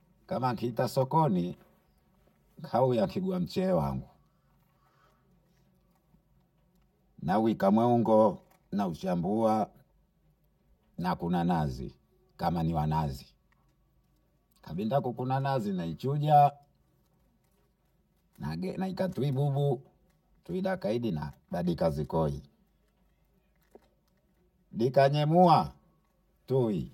Kama kita sokoni kawi akigua mchewangu nawika mongo nauchambua nakuna nazi kama niwanazi napendakukunanazi nauchuja naeka tuibubu tudakaidi tuwidazeikoi dikademua tui